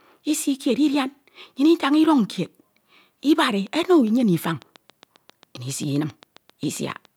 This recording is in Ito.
isi kied kied idain nnhin itañ nnyin isi inim isiak